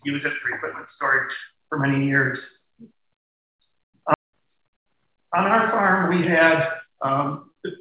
to use it for equipment storage for many years. on our farm, we had, um,